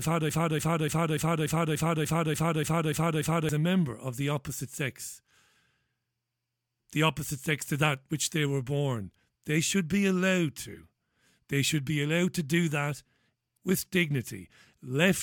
a member of the opposite sex, the opposite sex to that which they were born, they should be allowed to. They should be allowed to do that with dignity, left